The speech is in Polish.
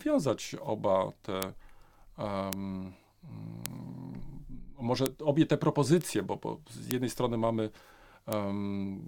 powiązać oba te, mm, może obie te propozycje, bo, bo z jednej strony mamy